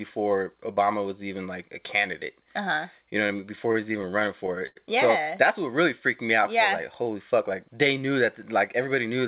before Obama was even like a candidate. Uh huh. You know, I mean? before he's even running for it. Yeah. So that's what really freaked me out. Yeah. like, holy fuck! Like they knew that, th- like everybody knew